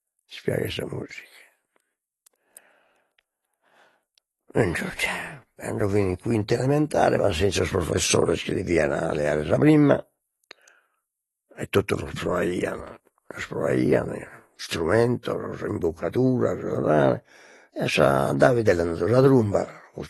Lis piaghet sa musica, no est nudda, cando fin in quinta elementare passein sos professores chi devian leare sa primma, e totu los proaian los proaian, istrumentos s'imbucadura, sa 'odale, e a sa Davide l'an dadu sa trumba custu